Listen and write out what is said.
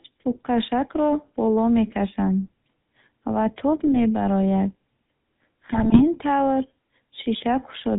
пӯкашакро боло мекашанд ва тӯб мебарояд. Ҳамин тавр, шиша кушода